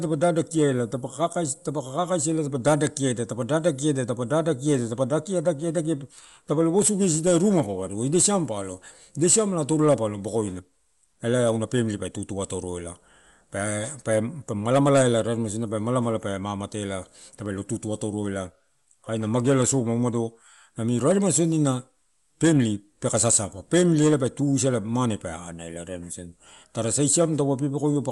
dapa dadaki eda, dapa dadakia, dadakiaeda dapa dakia, dakia, dakia, tape lo uosu gesi, ida siamelaai atorolai pa lo aloa, ela auna pemili pe tu atoro ela eh pe mala mala ela, raremai sodina, malamala pe mamata teola tape lo tutu atoro ela. Kaina mageala soma, umado raremai sodia pemili peka sasaka. Pemili ela patuisala, mane pe ana ela, tara sai siamela taupe pepekoeu